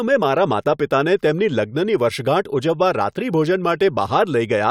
અમે મારા માતા પિતાને તેમની લગ્નની વર્ષગાંઠ ઉજવવા રાત્રિભોજન માટે બહાર લઈ ગયા,